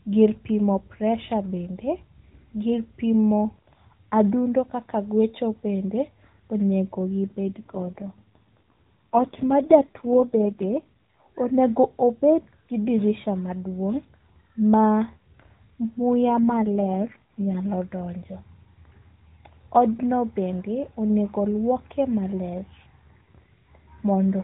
gir pimo pressure bende, gir pimo adundo kaka gwecho bende onego gibed godo. Ot ma jatuwo bede, onego obed gi dirisha maduong' ma muya maler nyalo donjo. Odno bende onego lwoke maler mondo